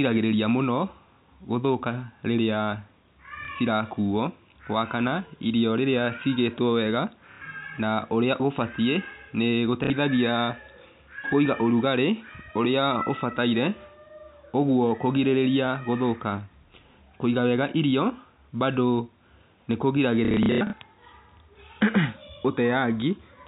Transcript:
nĩkũgiragĩrĩria mũno gũthũka rĩrĩa cirakuo, wakana irio rĩrĩa cigĩtwo wega na ũrĩa ũbatiĩ, nĩgũteithagia kũiga ũrugarĩ ũrĩa ũbataire ũguo kũgirĩrĩria gũthũka, kũiga wega irio bado nĩkũgiragĩrĩria ũteangi...